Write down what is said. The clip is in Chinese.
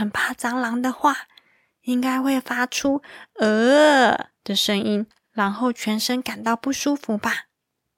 怕蟑螂的话，应该会发出“呃”的声音，然后全身感到不舒服吧。